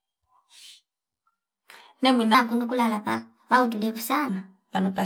Ne mwina kundu kulala pa kwa utulivu sana panu